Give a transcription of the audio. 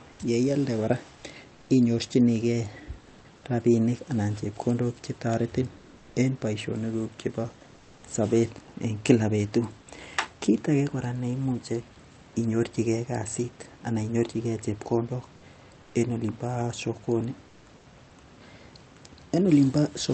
akinyorchigei rapinik chetoretin en boisionikuk chebo sobet ,kiit ake ole imuch inyorchigei chepkondok en